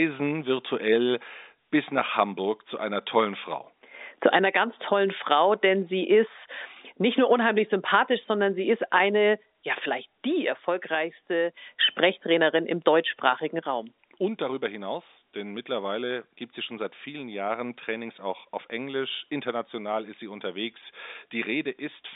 reisen virtuell bis nach Hamburg zu einer tollen Frau. Zu einer ganz tollen Frau, denn sie ist nicht nur unheimlich sympathisch, sondern sie ist eine, ja vielleicht die erfolgreichste Sprechtrainerin im deutschsprachigen Raum. Und darüber hinaus, denn mittlerweile gibt sie schon seit vielen Jahren Trainings auch auf Englisch. International ist sie unterwegs. Die Rede ist